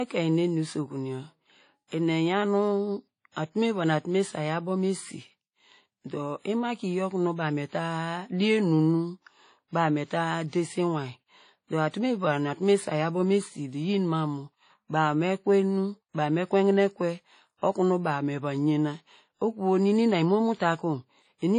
ekein nu eni usokun yor eni eyan atum iva, nu atum isay abo mu esi dor emaki yi okunu baw ta di enu nu baw me ta dese inwin dor atum iva nu atum isay abo mu esi dor iyin mam mu baw me kue enu, baw me kwegine ekwe okunu baw me va yen na, eni